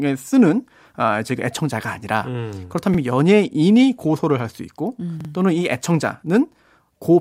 쓰는 아, 즉 애청자가 아니라 음. 그렇다면 연예인이 고소를 할 수 있고 음. 또는 이 애청자는